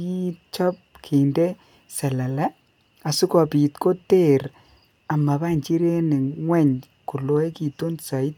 kaichaap kinde selele asikobiit koger ama baa injerenik kweeny koloegituun Zaidi